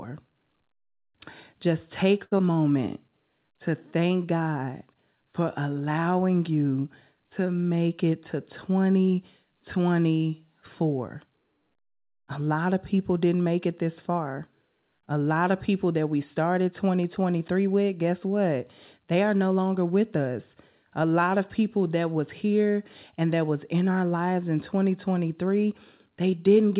just take a moment to thank God for allowing you to make it to 2024. A lot of people didn't make it this far. A lot of people that we started 2023 with, guess what? They are no longer with us. A lot of people that was here and that was in our lives in 2023 they didn't